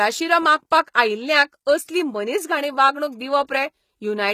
आलाशिरो मागपाक आयिल्ल्यांक असली मनीसघाणी वागणूक दिवप रे युनायडेट